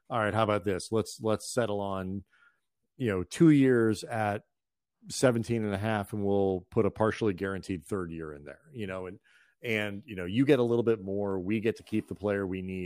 all right, how about this? Let's let's settle on, you know, two years at 17 and a half, and we'll put a partially guaranteed third year in there, you know, and and you know, you get a little bit more, we get to keep the player we need,